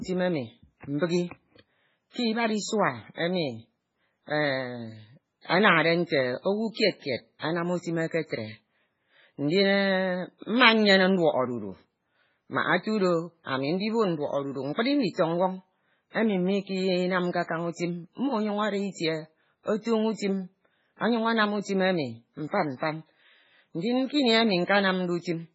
utin emi mbighi ek ibad isua emu anade nte owu kied kied anam utim ekethe. ndim. Mma nyene nduọk edudu. mbak etu do ami ndibo nduọk edudu. Mkpri nditọnwọñ emi mmamke kaña utim mmo ọnyuñ ada itie otoño utim ọnyuñ anam utim emi mfan mfan. Ndin ke imi emi nkenomde utim.